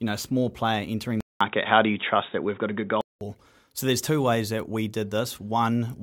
you know, small player entering the market. How do you trust that we've got a good golf ball? So there's two ways that we did this. One